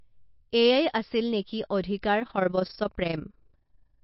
এয়াই আছিল নেকি অধিকাৰ সৰ্বস্ব প্ৰেম